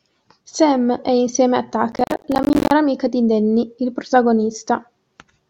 Sam è, insieme a Tucker, la migliore amica di Danny, il protagonista.